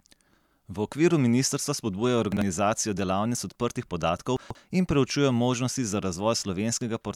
V okviru ministrstva spodbujajo organizacijo delavnic odprtih podatkov in preučujejo možnosti za razvoj slovenskega